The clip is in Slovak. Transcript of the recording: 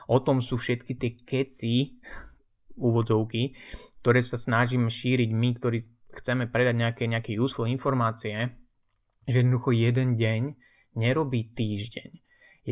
O tom sú všetky tie keci, úvodzovky, ktoré sa snažíme šíriť my, ktorí chceme predať nejaké, nejaké useful informácie, že jednoducho jeden deň nerobí týždeň.